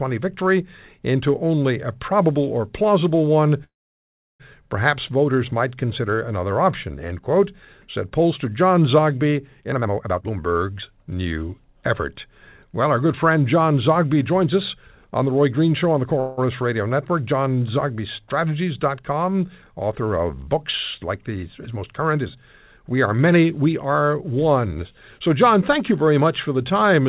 victory into only a probable or plausible one, perhaps voters might consider another option, end quote, said pollster John Zogby in a memo about Bloomberg's new effort. Well, our good friend John Zogby joins us on the Roy Green Show on the Corus Radio Network. John Zogby, strategies.com, author of books like the, his most current is we are many, we are one. So, John, thank you very much for the time.